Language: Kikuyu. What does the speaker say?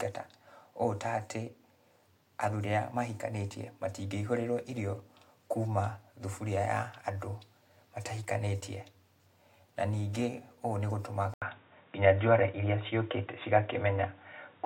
Ũu tatĩ, athuri arĩa mahikanĩtie matingĩihũrĩrũo irio kuma thaburia ya andũ matahikanĩtie. Na ningĩ ũũ nĩgũtũmaga kinya jũara iria ciũkĩte cigakĩmenya,